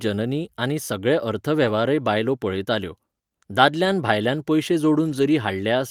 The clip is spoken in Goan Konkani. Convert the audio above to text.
जननी आनी सगळे अर्थवेव्हारय बायलो पळयताल्यो. दादल्यान भायल्यान पयशे जोडून जरी हाडले